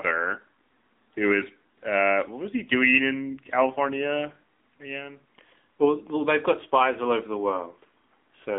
brother, who is uh, what was he doing in California? again? Well, well, they've got spies all over the world, so.